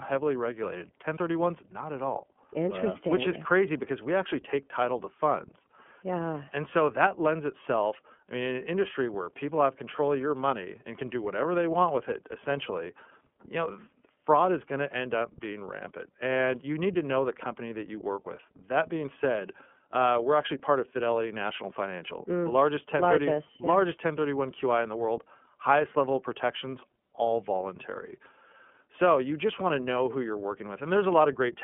heavily regulated, 1031s not at all. Interesting. Which is crazy because we actually take title to funds. Yeah. And so that lends itself, I mean, in an industry where people have control of your money and can do whatever they want with it, essentially, you know, fraud is going to end up being rampant. And you need to know the company that you work with. That being said, uh, we're actually part of Fidelity National Financial, mm. the largest 1030 largest, yeah. largest 1031 QI in the world, highest level of protections, all voluntary. So you just want to know who you're working with, and there's a lot of great